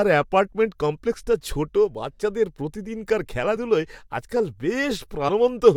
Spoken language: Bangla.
অ্যাপার্টমেন্ট কমপ্লেক্সটা ছোট বাচ্চাদের প্রতিদিনকার খেলাধুলোয় আজকাল বেশ প্রাণবন্ত